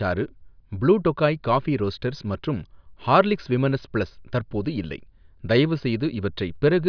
blue Tokai coffee roasters மற்றும் Horlicks women's plus தற்போது இல்லை, தயவுசெய்து இவற்றை பிறகு